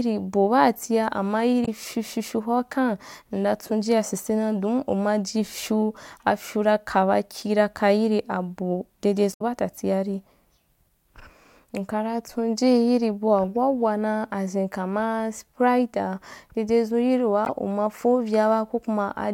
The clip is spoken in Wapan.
bo baatia amma yirì fyu fyu fyu hoa kam nda tsunjia sosena, dom umaji fyu, afyu ra ka ba kira ka yiri abo dede ba atati ri, nka tsunji yiri bua wawana as in kamaa sprite ra dedezun yirì waa uma roayaba ko kuma